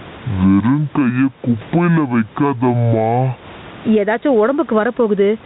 வெறுங்கைய குப்பைல வைக்காதம்மா, ஏதாச்சு உடம்புக்கு வரப்